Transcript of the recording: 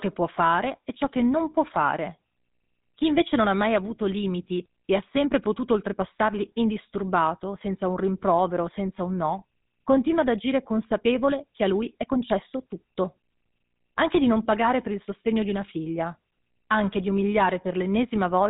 che può fare e ciò che non può fare. Chi invece non ha mai avuto limiti e ha sempre potuto oltrepassarli indisturbato, senza un rimprovero, senza un no, continua ad agire consapevole che a lui è concesso tutto. Anche di non pagare per il sostegno di una figlia, anche di umiliare per l'ennesima